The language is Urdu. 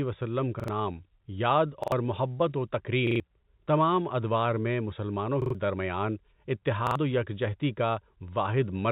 وسلم کا نام یاد اور محبت و تکریم، تمام ادوار میں مسلمانوں کے درمیان اتحاد و یکجہتی کا واحد